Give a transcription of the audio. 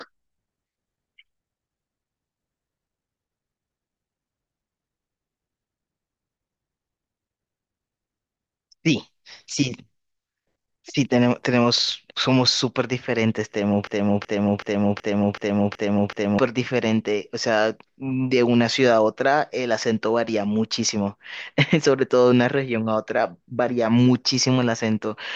Sí, sí, Sí, tenemos, tenemos, somos súper diferentes, tenemos súper diferente, o sea, de una ciudad a otra el acento varía muchísimo, sobre todo de una región a otra varía muchísimo el acento, o